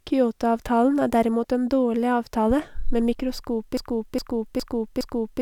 Kyotoavtalen er derimot en dårlig avtale , med mikroskopisk